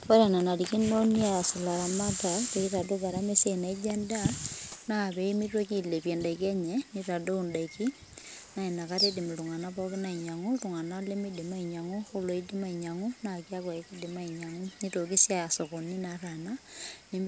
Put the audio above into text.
Ore enanarikino neas ilaramatak pee itadou garama e siai naijo ene ndaa naa pee mitoki ailepie indaiki enye, nitadou indaiki naa inakata idim iltung'anak pookin ainyang'u, iltung'anak lemidim ainyang'u oloidim ainyang'u naake eeku ake idim ainyang'u. Nitoki sii aaya sokonini nataana